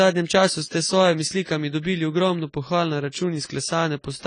zadnjem času ste s svojimi slikami dobili ogromno pohval na račun izklesane